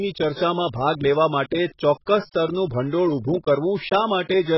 ચર્ચામાં ભાગ લેવા માટે ચોક્કસ સ્તરનું ભંડોળ ઊભું કરવું શા માટે